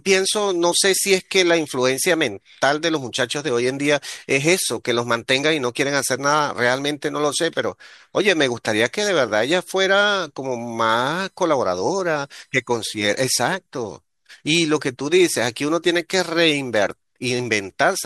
pienso, no sé si es que la influencia mental de los muchachos de hoy en día es eso, que los mantenga y no quieren hacer nada. Realmente no lo sé, pero oye, me gustaría que de verdad ella fuera como más colaboradora, que considere, exacto. Y lo que tú dices, aquí uno tiene que reinvertir. inventarse,